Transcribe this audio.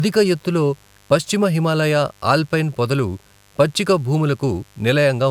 అధిక ఎత్తులో పశ్చిమ హిమాలయ ఆల్పైన్ పొదలు, పచ్చికభూములకు నిలయంగా